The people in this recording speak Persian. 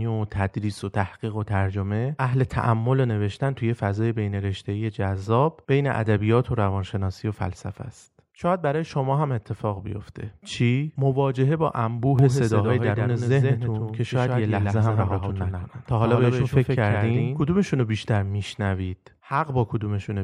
و تدریس و تحقیق و ترجمه اهل تعمل و نوشتن توی فضای بین رشتهی جذاب بین ادبیات و روانشناسی و فلسفه است شاید برای شما هم اتفاق بیفته چی مواجهه با انبوه صداهای درون ذهنتون که شاید یه لحظه هم رهاتون نکنن تا حالا بهشون فکر کردین کدومشون رو بیشتر میشنوید حق با کدومشونه